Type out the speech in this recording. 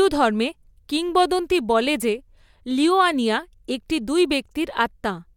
হিন্দুধর্মে, কিংবদন্তী বলে যে লিওয়ানিয়া একটি দুই ব্যক্তির আত্মা।